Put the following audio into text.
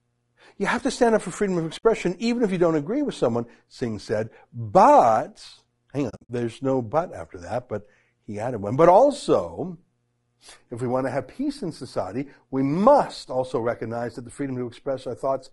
You have to stand up for freedom of expression even if you don't agree with someone, Singh said. But, hang on, there's no but after that, but he added one. But also, if we want to have peace in society, we must also recognize that the freedom to express our thoughts